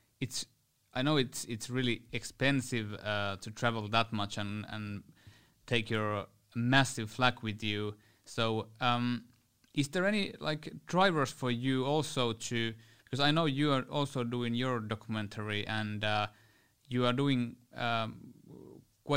it's I know it's it's really expensive uh, to travel that much and and take your massive flag with you. So um, is there any like drivers for you also to because I know you are also doing your documentary and uh, you are doing. Um, quite